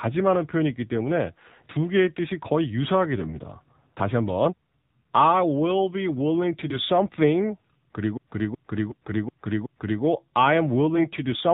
다짐하는 표현이 있기 때문에 두 개의 뜻이 거의 유사하게 됩니다. 다시 한번. I will be willing to do something 그리고 I am willing to do